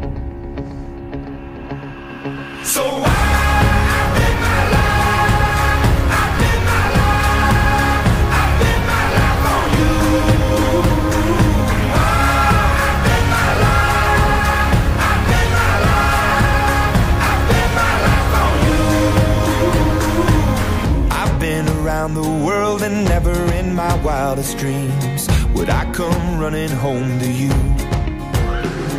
Never in my wildest dreams would I come running home to you.